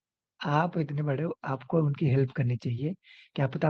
आप इतने बड़े हो आपको उनकी हेल्प करनी चाहिए क्या पता